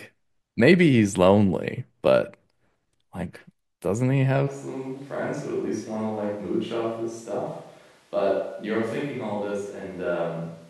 maybe he's lonely, but like doesn't he have some friends who at least want to like mooch off his stuff? But you're thinking all this and um